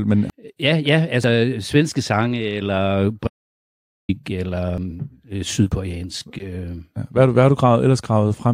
men... Ja, ja, altså svenske sange, eller eller øh, sydkoreansk. Øh. Ja. Hvad, har du, hvad har du gravet, ellers gravet frem